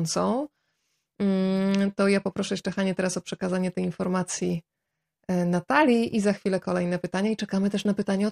Mm, to ja poproszę jeszcze Hanie teraz o przekazanie tej informacji y, Natalii i za chwilę kolejne pytanie. I czekamy też na pytanie od